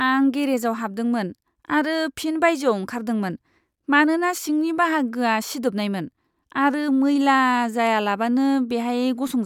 आं गेरेजाव हाबदोंमोन आरो फिन बायजोआव ओंखारदोंमोन मानोना सिंनि बाहागोआ सिदोबनायमोन आरो मैला जायालाबानो बेहाय गसं